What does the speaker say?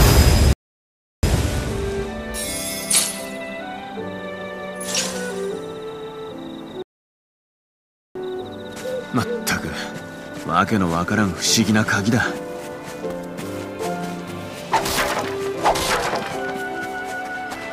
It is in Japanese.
からん不思議な鍵だ